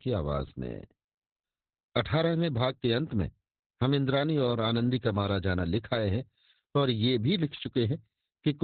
की आवाज में अठारहवें भाग के अंत में हम इंद्रानी और आनंदी का मारा जाना लिख आए हैं और ये भी लिख चुके हैं कि